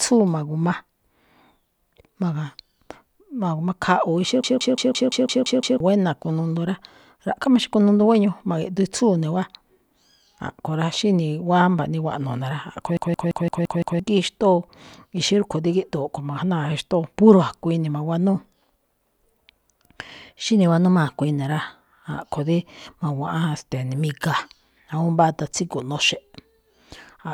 itsúu ma̱gu̱ma, ma̱ga̱j- ma̱g a khaꞌwu̱u ixí buéna kunundu rá, ra̱ꞌkhá máꞌ xí kunundu guéño, ma̱ge̱ꞌdoo itsúu ne̱ wáa. a̱ꞌkho̱ rá, xí niwámba̱ niguaꞌno̱ ne̱ rá, a̱ꞌkho̱ rí xúgíí xtóo ixí rúꞌkho̱ dí gíꞌdoo kho̱ ma̱ga̱jnáa xtóo, puro a̱kui̱in ne̱ ma̱wanúu. Xí niwanúu má a̱kui̱in ne̱ rá, a̱ꞌkho̱ dí ma̱guaꞌan, ste̱e̱ ne̱ mi̱ga, awúun mbá daan tsígo̱ꞌ noxe̱ꞌ,